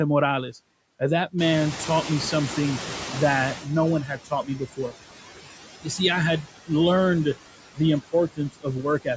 Morales. That man taught me something that no one had taught me before. You see, I had learned the importance of work